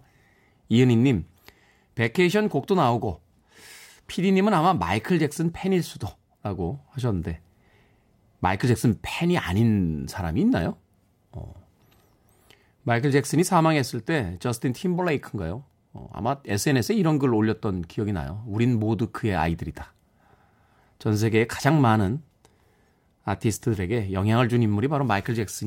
이은희님, 베케이션 곡도 나오고 피디님은 아마 마이클 잭슨 팬일 수도라고 하셨는데 마이클 잭슨 팬이 아닌 사람이 있나요? 어. 마이클 잭슨이 사망했을 때 저스틴 팀버레이크인가요? 어, 아마 SNS에 이런 글 올렸던 기억이 나요. 우린 모두 그의 아이들이다. 전 세계에 가장 많은 아티스트들에게 영향을 준 인물이 바로 마이클 잭슨이